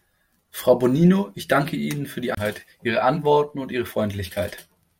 Frau Bonino, ich danke Ihnen für Ihre Anwesenheit, Ihre Antworten und Ihre Freundlichkeit.